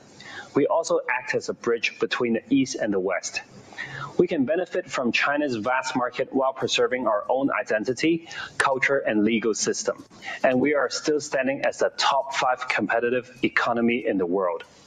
we also act as a bridge between the East and the West. We can benefit from China's vast market while preserving our own identity, culture, and legal system. And we are still standing as the top five competitive economy in the world.